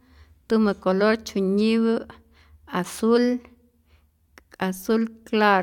tumä color tzyunyipä azul azul claro,